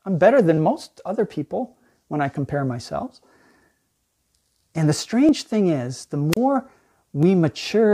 I'm better than most other people when I compare myself. And the strange thing is, the more we mature